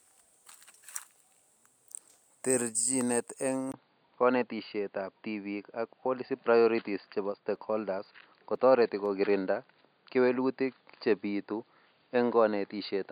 Terjinet eng konetishetab tibiik ak policy priorities chebo stakeholders kotoreti kokirinda kewelutik chebitu eng konetishetab